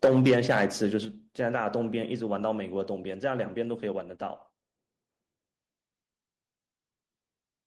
东边下一次就是加拿大的东边一直玩到美国的东边，这样两边都可以玩得到。